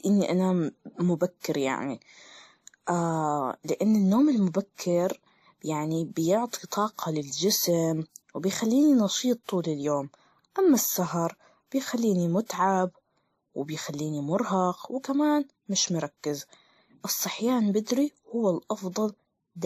إني أنام مبكر ييعني, لأن النوم المبكر يعني بيعطي طقة للجسم, وبيخليني نشيط طول اليوم, أما السهر بيخلليني متعب, وبيخليني مرهق, وكمان مش مركز, الصحيان بدري هو الأفضل